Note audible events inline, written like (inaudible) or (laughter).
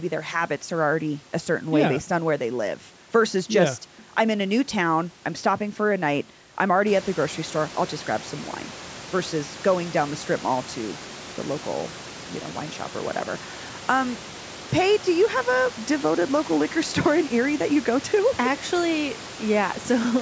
their habits are already a certain way yeah. based on where they live versus just yeah. I'm in a new town, I'm stopping for a night, I'm already at the grocery store, I'll just grab some wine versus going down the strip mall to the local, you know, wine shop or whatever. Um, Pay, do you have a devoted local liquor (laughs) store in Erie that you go to? Actually, yeah, (laughs) so